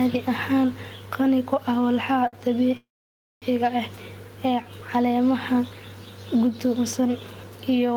caadi ahaan qani ku ah walxaha dabiiciga ah ee caleemaha qudhunsan iyo